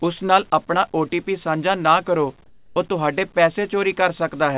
ਉਸ ਨਾਲ ਆਪਣਾ ਓ. ਟੀ. ਪੀ. ਸਾਂਝਾ ਨਾ ਕਰੋ। ਉਹ ਤੁਹਾਡੇ ਪੈਸੇ ਚੋਰੀ ਕਰ ਸਕਦਾ